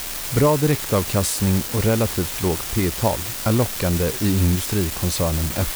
Bra direktavkastning och relativt lågt p-tal är lockande i industrikoncernen FM